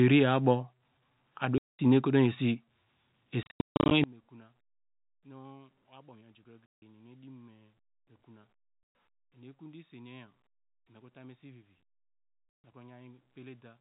ikperiye abow, ado nu eko toma mu esi, esen nu eni mekuna nuabow muiwin ojukroyor gege eni edim mekuna eni ekonde isen yor yo eni mekro tamu esivivi, mekro yiyi pel eda,